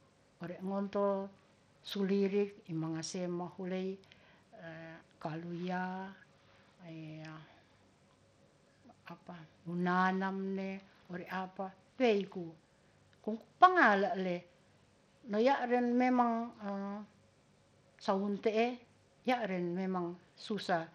ore ngonto sulirik i mangase mohulei kaluya, wu nanamne, ore apa peyku kongku pangalale na ya' ren memang sawunte'e ya' ren memang susah.